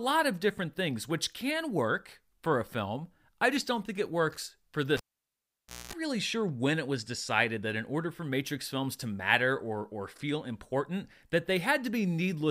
lot of different things, which can work work for a film. I just don't think it works for this really sure when it was decided that in order for Matrix films to matter or, or feel important, that they had to be needlessly